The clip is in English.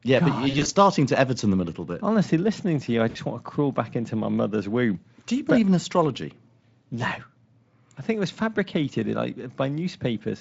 Yeah, God. but you're starting to Everton them a little bit. Honestly, listening to you, I just want to crawl back into my mother's womb. Do you believe but, in astrology? No. I think it was fabricated like by newspapers